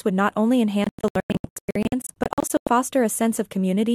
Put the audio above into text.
would not only enhance the learning experience but also foster a sense of community